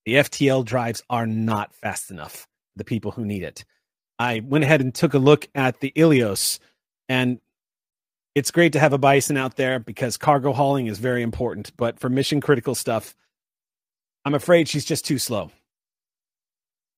The FTL drives are not fast enough for the people who need it. I went ahead and took a look at the Ilios, and it's great to have a bison out there because cargo hauling is very important. But for mission critical stuff, I'm afraid she's just too slow.